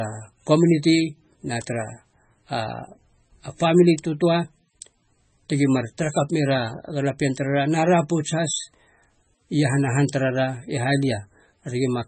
komuniti na tara a- a famili tötöa tegi mar tara kap mera galapien tarara na ra pouts has iahana han tarara i halia. Aragi ma